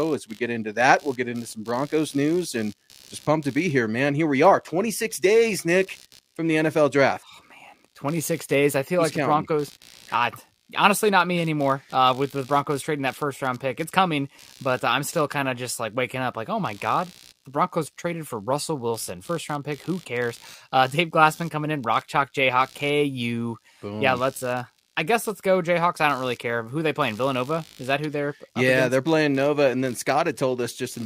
as we get into that. We'll get into some Broncos news and just pumped to be here, man. Here we are, 26 days, Nick, from the NFL draft. Oh man, 26 days. I feel like counting. the Broncos. Ah, honestly, not me anymore. Uh, with the Broncos trading that first round pick, it's coming, but I'm still kind of just like waking up, like, oh my god, the Broncos traded for Russell Wilson, first round pick. Who cares? Uh, Dave Glassman coming in, Rock Chalk Jayhawk KU. Boom. Yeah, let's uh I guess let's go Jayhawks. I don't really care who they playing. Villanova is that who they're? yeah, against? they're playing Nova, and then Scott had told us just in